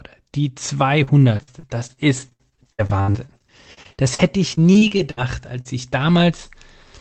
Die 200. Das ist der Wahnsinn. Das hätte ich nie gedacht, als ich damals,